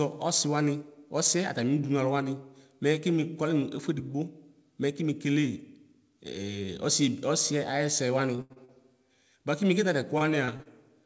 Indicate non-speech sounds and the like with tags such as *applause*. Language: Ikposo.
ɔsiwani ɔsiɛ atami ʋdʋnʋ alʋ wani mɛ kine kʋme kʋalɛ nʋ ɛfʋadigbo ki me kele *hesitation* ɔsi ɔsiɛ ayɛsɛ wani bʋa kimiekele takʋɛ amɛa